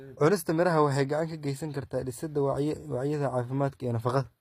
Cunista miraha waxay gacan ka geysan kartaa dhisidda wacyiga caafimaadka iyo nafaqada.